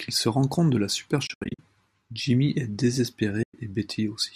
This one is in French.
se rend compte de la supercherie, Jimmy est désespéré et Betty aussi.